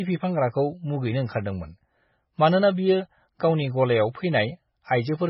TV. फानग्राखौ मुगैनो ओंखारदोंमोन, मानोना बियो गावनि गलायाव फैनाय आइजोफोरखौ